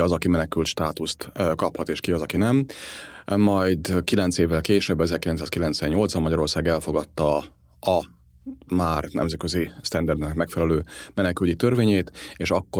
az, aki menekült státuszt kaphat, és ki az, aki nem. Majd kilenc évvel később, 1998-ban Magyarország elfogadta a már nemzetközi sztenderdnek megfelelő menekülti törvényét, és akkor